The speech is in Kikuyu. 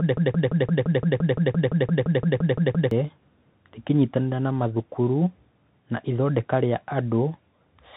rĩkĩnyitanĩra na mathukuru na Ithondeka rĩa Andũ